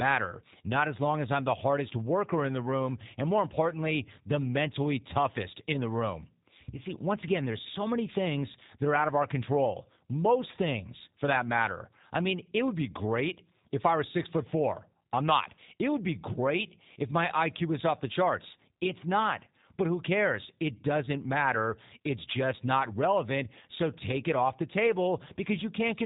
matter. Not as long as I'm the hardest worker in the room, and more importantly, the mentally toughest in the room. You see, once again, there's so many things that are out of our control. Most things, for that matter. I mean, it would be great if I were six foot four I'm not. It would be great if my IQ was off the charts. It's not. But who cares? It doesn't matter. It's just not relevant. So take it off the table because you can't